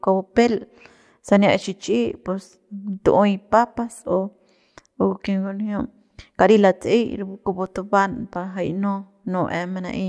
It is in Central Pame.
kua bupel sania xichi pus tu'uey papas o ken ngunjiu kari latsey rapu tuban jay para no em mana'ey